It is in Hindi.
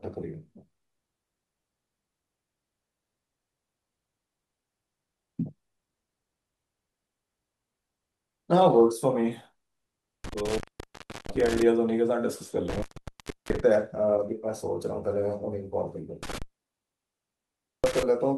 अटक रही है हाँ वर्क्स फॉर मी आइडियाज उन्हीं के साथ डिस्कस कर देखते हैं अह, अभी मैं सोच रहा हूँ पहले मैं उन्हें कॉल करूँ लेता हूँ